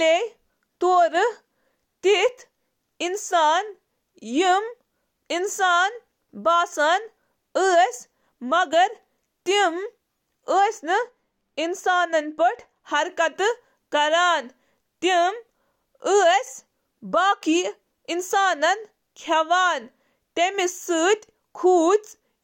سمکھییہٕ انسانن سۭتۍ مگر تم ٲس مختلف تکیازِ انسانن ہنٛد پأنٹھ ٲس یمن ہنٛز سرگرمیہٕ تہٕ طرز عمل انسانو نش مختلف۔ تیم ٲس انسان کھیوان۔